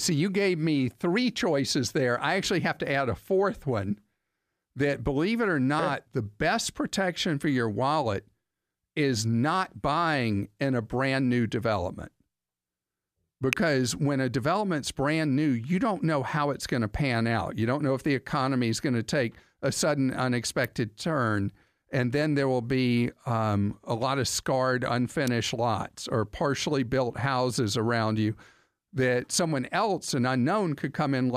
so you gave me three choices there. I actually have to add a fourth one that, believe it or not, sure. the best protection for your wallet is not buying in a brand new development. Because when a development's brand new, you don't know how it's going to pan out. You don't know if the economy is going to take a sudden, unexpected turn and then there will be um, a lot of scarred, unfinished lots or partially built houses around you that someone else, an unknown, could come in